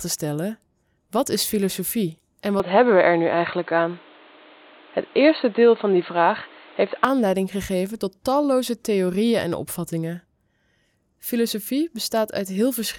te stellen: wat is filosofie en wat hebben we er nu eigenlijk aan? Het eerste deel van die vraag heeft aanleiding gegeven tot talloze theorieën en opvattingen. Filosofie bestaat uit heel